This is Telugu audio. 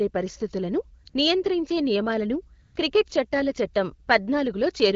పరిస్థితులను నియంత్రించే నియమాలను క్రికెట్ చట్టాల చట్టం పద్నాలుగులో